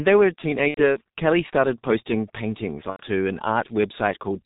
they were a teenager, Kelly started posting paintings onto an art website called